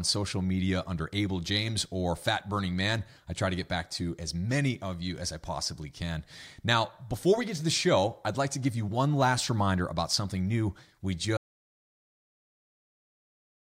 social media under Abel James or Fat Burning Man. I try to get back to as many of you as I possibly can. Now, before we get to the show, I'd like to give you one last reminder about something new we just